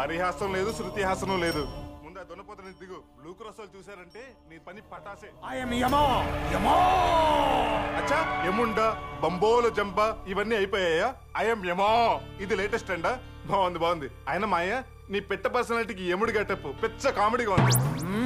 పరిహాసం లేదు శృతిహాసనం లేదు ముందు దొనపోతని దిగు బ్లూ క్రాస్ వాళ్ళు చూసారంటే నీ పని పటాసే ఐఎమ్ యమో యమో ఎముండ బంబోల జంప ఇవన్నీ అయిపోయాయా ఐఎమ్ ఎమో ఇది లేటెస్ట్ అండా బాగుంది బాగుంది ఆయన మాయ నీ పెట్ట పర్సనాలిటీకి ఎముడు గట్టపు పెచ్చ కామెడీగా ఉంది